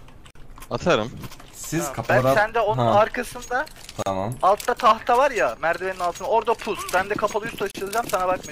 Atarım. Siz tamam. kapalı Ben sen onun ha. arkasında Tamam. altta tahta var ya merdivenin altında orada pus. Ben de kapalı üst açılacağım sana